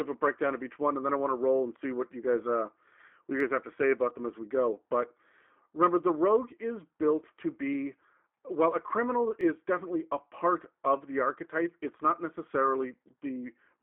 give a breakdown of each one, and then I want to roll and see what you guys uh, what you guys have to say about them as we go. But remember, the rogue is built to be well. A criminal is definitely a part of the archetype. It's not necessarily the